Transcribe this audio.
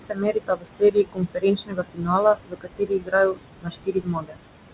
se merita v seriji konferenčnega finala, v kateri igrajo na štiri zmage.